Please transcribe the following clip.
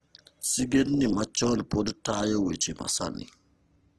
Sigendni machon pod tayo weche masani.